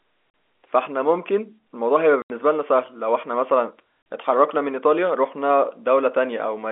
فاحنا ممكن الموضوع هيبقى بالنسبة لنا سهل لو احنا مثلا اتحركنا من ايطاليا رحنا دولة تانية او